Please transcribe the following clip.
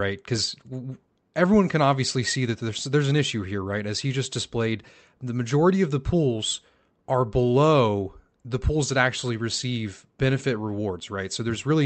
right because everyone can obviously see that there's there's an issue here, right? As he just displayed, the majority of the pools are below the pools that actually receive benefit rewards, right? So there's really